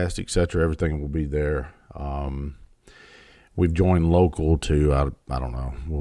etc. Everything will be there. Um, we've joined local to, I, I don't know, we'll